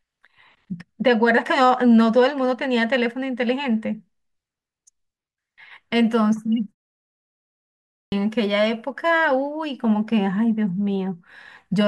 ¿te acuerdas que no, no todo el mundo tenía teléfono inteligente? Entonces, en aquella época, uy, como que, ay, Dios mío. Yo